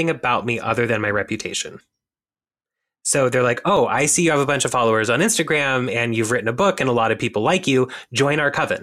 about me other than my reputation. So they're like, oh, I see you have a bunch of followers on Instagram and you've written a book and a lot of people like you. Join our coven.